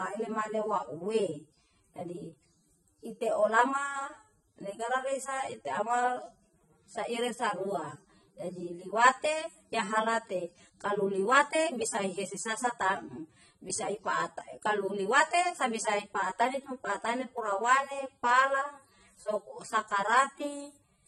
maneh wauwei. Jadi ite olama negara resa iteama saire sarua, jadi liwate yahalate kalau liwate bisa ihesi sasa taem. Bisa ipat e kalu liwate sabisa ipata rejumpata nepura wane pala sok sakarati